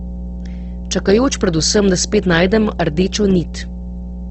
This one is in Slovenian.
Čakajoč predvsem, da spet najdem rdečo nit.